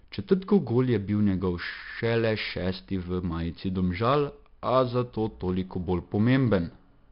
Četrtkov gol je bil njegov šele šesti v majici Domžal, a zato toliko bolj pomemben.